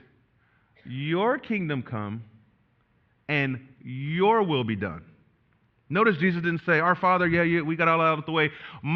Your kingdom come and your will be done. Notice Jesus didn't say, Our Father, yeah, yeah we got all out of the way.